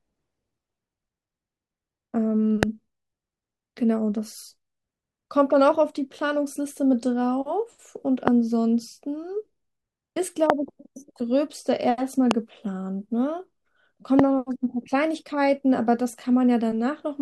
Ähm, genau, das kommt dann auch auf die Planungsliste mit drauf. Und ansonsten. Ist, glaube ich, das Gröbste erstmal geplant, ne? Kommen noch ein paar Kleinigkeiten, aber das kann man ja danach